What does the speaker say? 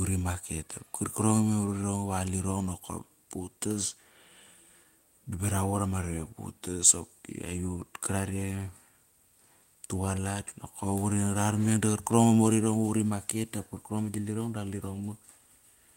duri market dap karkarong i memar vari rong nokop pa utas berak aut ama ravek ba utas qopki aiut karare. Utualat, nokop uri rarmeng da qa qarkarong ama mori rong iva uri market dap. Karkarong ama gilirong da qalirong mak